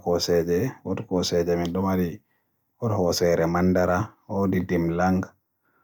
keɓeten Haƴre Kilimannjaaro, Jebel Toubkal ndenɗaa'e nde